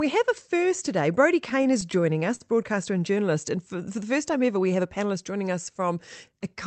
we have a first today. Brody Kane is joining us, broadcaster and journalist. And for, for the first time ever, we have a panelist joining us from a